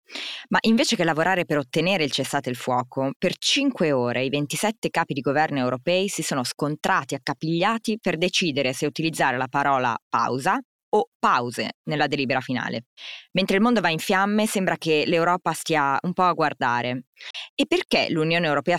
Ma invece che lavorare per ottenere il cessate il fuoco, per cinque ore i 27 capi di governo europei si sono scontrati, accapigliati per decidere se utilizzare la parola pausa o pause nella delibera finale. Mentre il mondo va in fiamme, sembra che l'Europa stia un po' a guardare. E perché l'Unione Europea